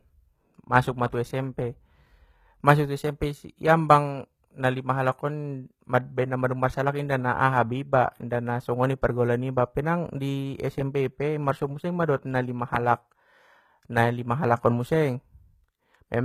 masuk ma tu smp, masuk tu SMP iambang na lima halak on baen dung mandung marsarak inda na aha be iba inda na songgoni pergaulan niba pei nang i SMP i be marsuo muse ma dot na lima halak- na lima halak on museng,